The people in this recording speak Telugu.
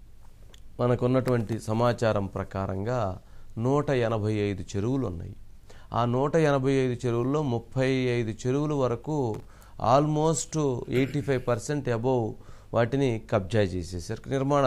మనకున్నటువంటి సమాచారం ప్రకారంగా నూట ఎనభై ఐదు చెరువులు ఉన్నాయి ఆ నూట ఎనభై ఐదు చెరువుల్లో ముప్పై ఐదు చెరువుల వరకు almost eighty five percent above వాటిని కబ్జా చేసేసారు నిర్మాణాలు